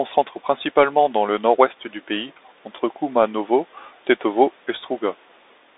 concentrent principalement dans le nord-ouest du pays, entre Koumanovo, Tetovo et Struga.